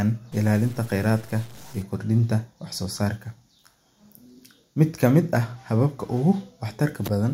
ilalinta wax sosarka miid kamiid ah hababka wax tarka badan